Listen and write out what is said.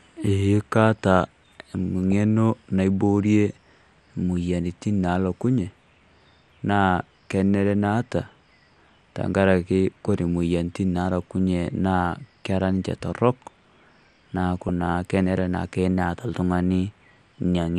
Eeh kaata eng'eno niboorie imoyiarritin naalokunye, naa kenere naata tang'araki kore moyiarritin naalokunye naa kera ninchee toorok naaku naa kenere naake ltung'ani nia